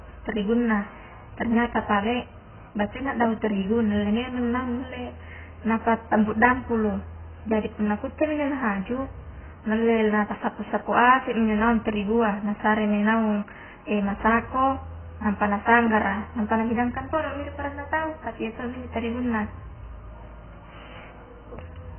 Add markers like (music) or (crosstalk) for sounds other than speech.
tarigunna ternyata pale batena dahu terigu nalle memang naung nalle napata tampu-dampulu, jadi punna kuttemi injo nahaju, nalle napassapu-sapu asemmi injo naung tarigua, nasaremi naung (hesitation) masako, nampa nasanggara nampa nahidangkan todomi ri paranna tau tapi iya to mi injo tarigunna,